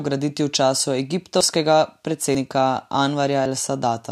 graditi v času egiptovskega predsednika Anvarja el Sadata.